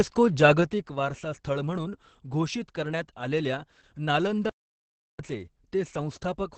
UNESCO जागतिक वारसा स्थळ म्हणून घोषित करण्यात आलेल्या नालंदा विद्यापीठाचे ते संस्थापक